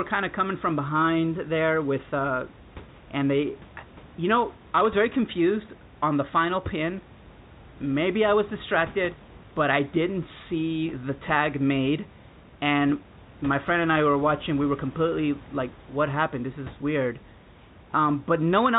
kind of coming from behind there with, uh, and they, you know, I was very confused on the final pin. Maybe I was distracted, but I didn't see the tag made. And my friend and I were watching, we were completely like, what happened? This is weird. Um, but no one